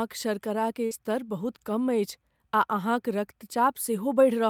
शर्करा के स्तर बहुत कम अछि, आ अहाँक रक्तचाप सेहो बढ़ि